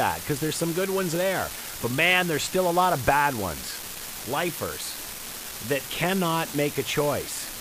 that because there's some good ones there, but man, there's still a lot of bad ones, lifers that cannot make a choice,